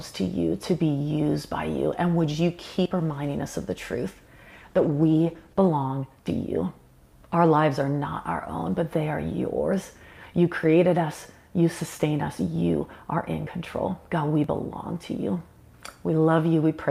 to you to be used by you? And would you keep reminding us of the truth that we belong to you? Our lives are not our own, but they are yours. You created us, you sustain us, you are in control. God, we belong to you. We love you. We pray